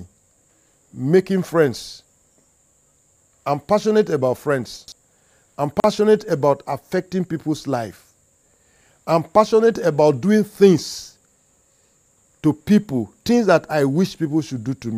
making friends. I'm passionate about friends. I'm passionate about affecting people's life. I'm passionate about doing things to people, things that I wish people should do to